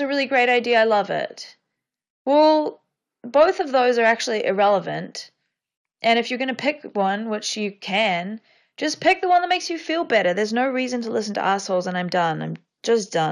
a really great idea. I love it. Well, both of those are actually irrelevant. And if you're going to pick one, which you can, just pick the one that makes you feel better. There's no reason to listen to assholes, and I'm done. I'm just